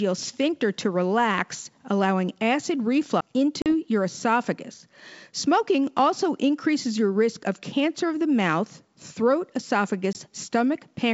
sphincter to relax, allowing acid reflux into your esophagus. Smoking also increases your risk of cancer of the mouth, throat, esophagus, stomach,